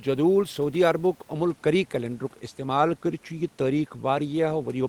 جدول سعودی عربُک ام القری کیلنڈرُک استعمال کٔرِتھ چُھ یہِ تٲریخ واریاہو ؤرۍیَو